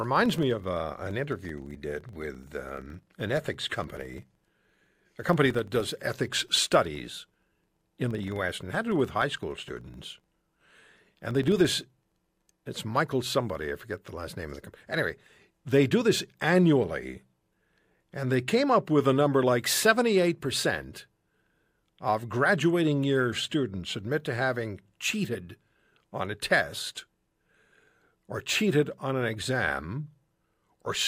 reminds me of uh, an interview we did with um, an ethics company, a company that does ethics studies in the U.S. and had to do with high school students. And they do this, it's Michael somebody, I forget the last name of the company. Anyway, they do this annually, and they came up with a number like 78% of graduating year students admit to having cheated on a test or cheated on an exam or